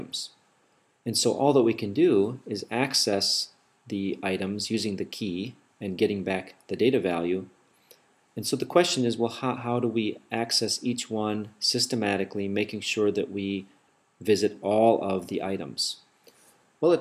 items. And so all that we can do is access the items using the key and getting back the data value. And so the question is, well, how, how do we access each one systematically, making sure that we visit all of the items? Well, it